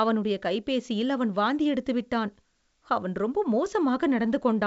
அவனுடைய கைப்பேசியில் அவன் வாந்தி எடுத்து விட்டான். அவன் ரொம்ப மோசமாக நடந்துகொண்டான்.